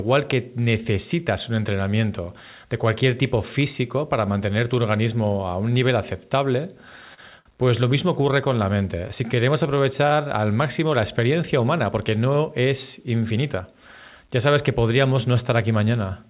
igual que necesitas un entrenamiento de cualquier tipo físico para mantener tu organismo a un nivel aceptable, pues lo mismo ocurre con la mente. Si queremos aprovechar al máximo la experiencia humana, porque no es infinita. Ya sabes que podríamos no estar aquí mañana.